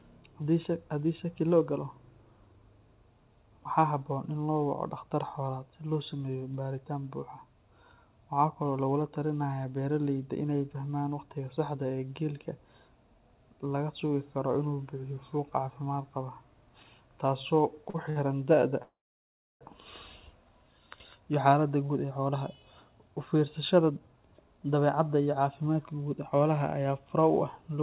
Haddii shaki la galo, waxaa habboon in loo waco dhakhtar xoolaad si loo sameeyo baaritaan buuxa. Waxaa kaloo lagula talinayaa beraleyda in ay fahmaan waqtiga saxda ah ee gelka laga sugi karo inuu bixiyo fuq caafimaad qaba, taas oo ku xiran da’da iyo xaaladda guud ee xoolaha. U fiirsashada dabeecadda iyo caafimaadka guud ee xoolaha ayaa ah furaha